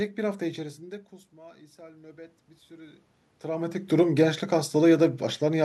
bir hafta içerisinde kusma, ishal, nöbet, bir sürü travmatik durum gençlik hastalığı ya da aşılarını